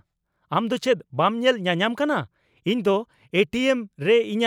! ᱟᱢ ᱫᱚ ᱪᱮᱫ ᱵᱟᱢ ᱧᱮᱞ ᱧᱟᱧᱟᱢ ᱠᱟᱱᱟ ᱤᱧ ᱫᱚ ᱮ ᱴᱤ ᱮᱢ ᱨᱮ